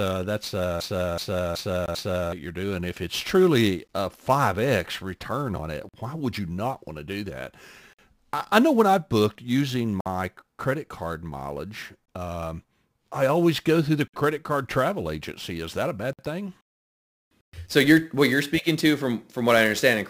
uh, that's uh, that you're doing. If it's truly a five x return on it, why would you not want to do that? I, I know when i booked using my credit card mileage, um, I always go through the credit card travel agency. Is that a bad thing? So you're what you're speaking to from from what I understand, and